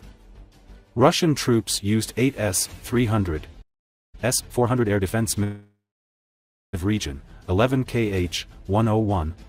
Russian troops used 8s S-300, S-400 air defense region, 11 KH-101,